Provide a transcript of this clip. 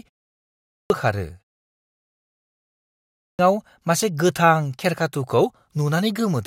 बोखारो, सिङाव मासे गोथां खेरखाथु'खौ नुनानै